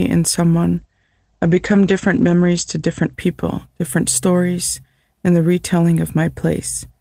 in someone. I become different memories to different people, different stories, in the retelling of my place.